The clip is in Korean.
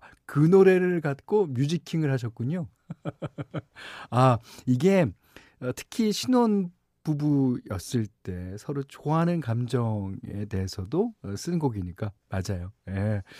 그 노래를 갖고 뮤직킹을 하셨군요. 아, 이게 어, 특히 신혼 부부였을 때 서로 좋아하는 감정에 대해서도 어, 쓴 곡이니까 맞아요. 예.